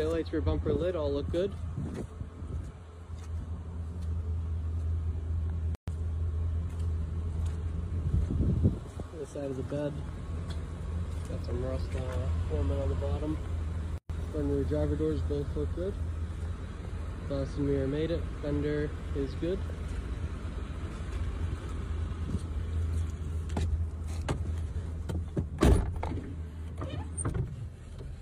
Taillights, rear bumper lid, all look good. the side of the bed. Got some rust uh, forming on the bottom. Front rear driver doors both look good. Boston mirror made it. Fender is good.